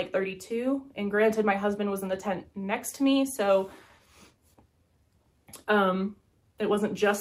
like 32. And granted, my husband was in the tent next to me, so um, it wasn't just